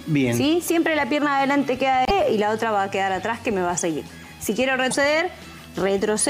Bien. ¿sí? Siempre la pierna adelante queda adelante y la otra va a quedar atrás que me va a seguir. Si quiero retroceder, retrocedo